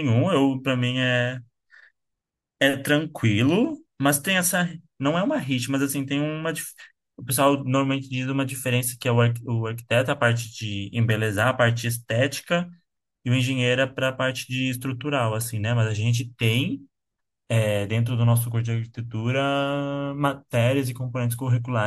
nenhum. Eu, para mim, é. é tranquilo, mas tem essa. Não é uma rixa, mas assim, tem uma. dif- O pessoal normalmente diz uma diferença que é o, arqu- o arquiteto, a parte de embelezar, a parte estética, e o engenheiro é para a parte de estrutural, assim, né? Mas a gente tem, é, dentro do nosso curso de arquitetura, matérias e componentes